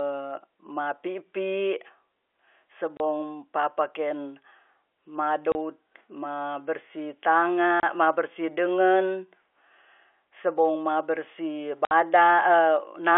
mapipi sebong papaken madout mabersih- dengen sebong mabersih badan